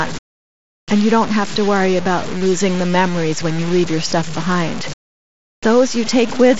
and you don't have to worry about losing the memories when you leave your stuff behind. Those you take with